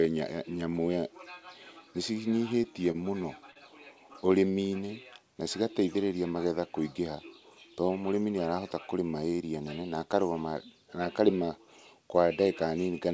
nĩ cinyihĩtie mũno ũrĩmi-inĩ na cigateithĩrĩria magetha kũingĩha tondũ mũrĩmi nĩ arahota kũrĩma area nene na akarĩma kwa ndagĩka nini kana